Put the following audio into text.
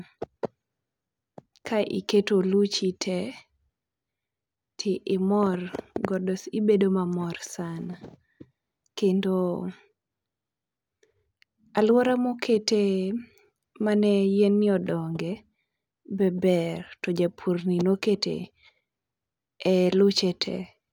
ka iketo luchi to imor, ibedo mamor sana. Aluora mokete mane yien ni odonge be ber to japurni nokete eluche te